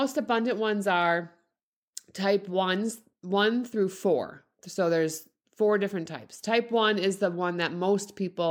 most abundant ones are type ones, one through four. So there's four different types. Type one is the one that most people